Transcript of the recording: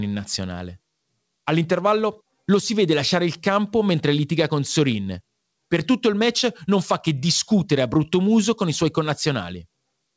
in nazionale. All'intervallo lo si vede lasciare il campo mentre litiga con Sorin. Per tutto il match non fa che discutere a brutto muso con i suoi connazionali.